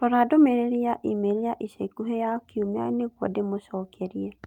Rora ndũmĩrĩri ya e-mail ya ica ikuhĩ ya kiumia nĩguo ndĩmĩcokerie.